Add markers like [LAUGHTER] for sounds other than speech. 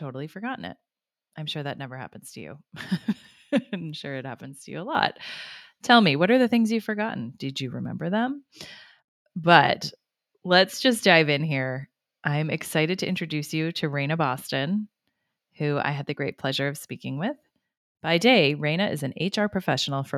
totally forgotten it. I'm sure that never happens to you. [LAUGHS] I'm sure it happens to you a lot. Tell me, what are the things you've forgotten? Did you remember them? But let's just dive in here. I'm excited to introduce you to Raena Boston, who I had the great pleasure of speaking with. By day, Raena is an HR professional for